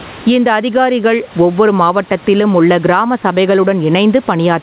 இந்த அதிகாரிகள் ஒவ்வொரு மாவட்டத்திலும் உள்ள கிராம சபைகளுடன் இணைந்து